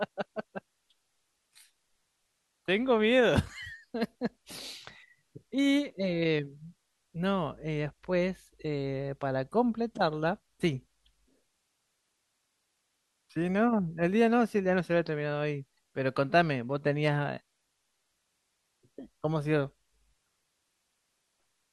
Tengo miedo. Y eh, no, eh, después, eh, para completarla, sí. Sí, no, el día no, sí, el día no se había terminado ahí. Pero contame, vos tenías ¿Cómo ha sido?